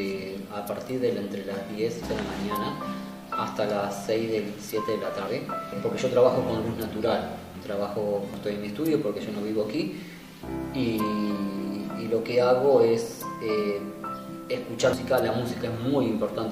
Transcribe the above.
a partir de entre las 10 11 de la mañana hasta las 6 del 7 de la tarde, porque yo trabajo con luz natural, trabajo estoy en mi estudio porque yo no vivo aquí y, lo que hago es eh, escuchar música, la música es muy importante